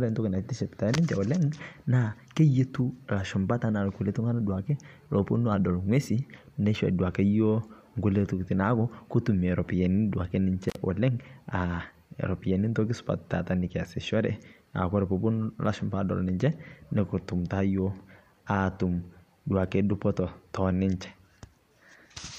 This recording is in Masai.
ntokii naitiship teninshe oleng' naa keyetuu lashumpaa tanaa duake loponuu adol ng'wezii neishoo duakee yooh nkulie tokitin aaku kutumie ropiyani duake ninshe oleng' aaropiyani ntoki supat nikiasishoree aakore pooponu lashumpaa adol ninshee nikitum taa yooh atum duake dupotoo teninshee.